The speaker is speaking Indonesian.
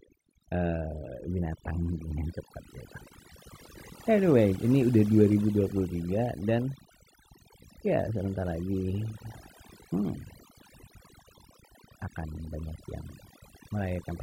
uh, eh, binatang dengan cepat gitu anyway ini udah 2023 dan ya sebentar lagi hmm, akan banyak yang merayakan